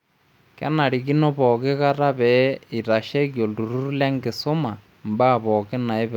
Kenarikino pooki kata pee eitasheki olturur lenkisuma mbaa pookin naipirta